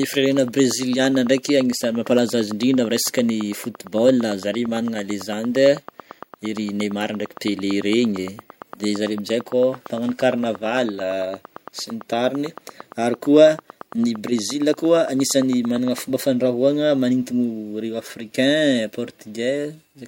Ny firenena Brezilianina ndreky agnisan'ny mampalaza azy indrindra amin'ny resakan'ny football zare magnana légende ery Neymar ndreky Pelé regny. De zare am'izay kô mpagnano carnaval sy ny tariny. Ary koa ny Brezil koa agnisan'ny managna fomba fandrahoagna manintogno reo Africain, Portugais